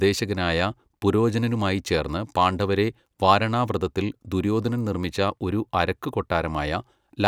ഉപദേശകനായ പുരോചനനുമായി ചേർന്ന് പാണ്ഡവരെ വാരണാവ്രതത്തിൽ ദുര്യോധനൻ നിർമ്മിച്ച ഒരു അരക്കുകൊട്ടാരമായ